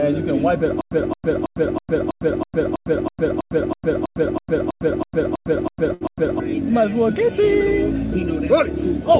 You can wipe it You might as well get these. What? Oh,